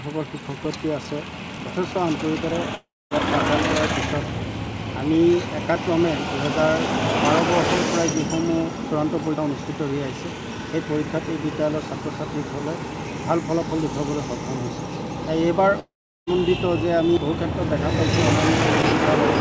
কৃষকৰ শিক্ষক শিক্ষয়িত্ৰী আছে যথেষ্ট আন্তৰিকতাৰে ইয়াত পাঠদান কৰাৰ পিছত আমি একাধিক ক্ৰমে দুহেজাৰ বাৰ বৰ্ষৰ পৰাই যিসমূহ চূড়ান্ত পৰীক্ষা অনুষ্ঠিত হৈ আহিছে সেই পৰীক্ষাত এই বিদ্যালয়ৰ ছাত্ৰ ছাত্ৰীসকলে ভাল ফলাফল দেখুৱাবলৈ সক্ষম হৈছে এইবাৰ আনন্দিত যে আমি বহু ক্ষেত্ৰত দেখা পাইছোঁ